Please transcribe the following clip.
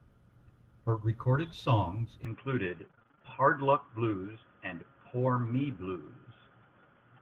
Her recorded songs include "Hard Luck Blues" and "Poor Me Blues".